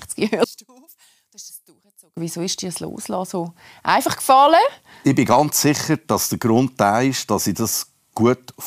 hörst du auf. Du hast das durchgezogen. Wieso ist dir das Loslassen so einfach gefallen? Ich bin ganz sicher, dass der Grund da ist, dass ich das gut